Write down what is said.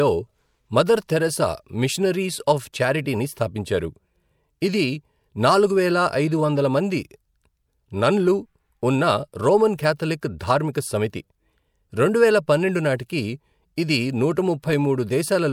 mother Teresa missionaries of ఛారిటీని స్థాపించారు, ఇది నాలుగు వేల ఐదు వందలు మంది నన్లు ఉన్న రోమన్ కాథలిక్ ధార్మిక సమితి, రెండువేల పన్నెండు నాటికి ఇది నూట ముప్పై మూడు దేశాలలో